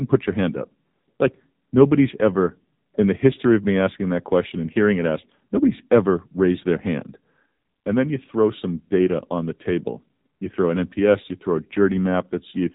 and put your hand up. Like nobody's ever in the history of me asking that question and hearing it asked, nobody's ever raised their hand. And then you throw some data on the table. You throw an NPS, you throw a journey map, that's you